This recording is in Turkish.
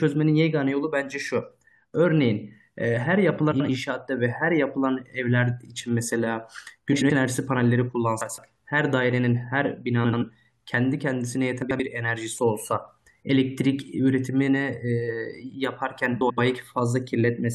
çözmenin yegane yolu bence şu. Örneğin e, her yapılan inşaatta ve her yapılan evler için mesela güneş enerjisi panelleri kullansak, her dairenin, her binanın kendi kendisine yeten bir enerjisi olsa, elektrik üretimini e, yaparken doğayı fazla kirletmesek,